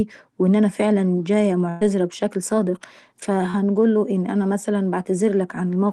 وان انا جاية معتذرة بشكل صادق وانا بعتذرلك على